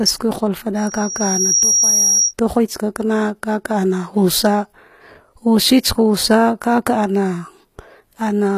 kaka ana tuhaya luhe tsava kana vaka vaka suke nufada ka tukeya tuhika kana ka wusa, wuse kava wusa kaka ana ana